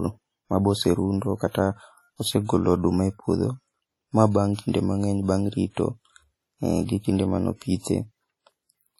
ma boserundo kata osegolo oduma e puodho, ma bang' kinde mang'eny bang' rito, gi kinde mano pithe.